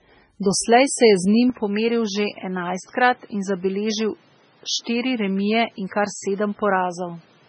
Doslej se je z njim pomeril že enajstkrat in zabeležil štiri remije in kar sedem porazov.